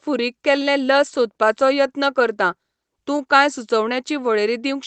फुारीक केल्लें लस सोदपाचो यत्न करतां, तूं कांय सुचोवण्यांची वळेरी दिवंक